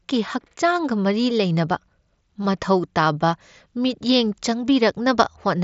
ꯍꯛꯆꯥꯡꯒ ꯃꯔꯤ ꯂꯩꯅꯕ ꯃꯊꯧ ꯇꯥꯕ ꯃꯤꯠꯌꯦꯡ ꯆꯪꯕꯤꯔꯛꯅꯕ